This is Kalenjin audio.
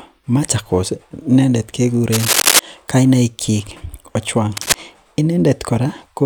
machakos ih koinendet kekuren Ojwang. Inendet kora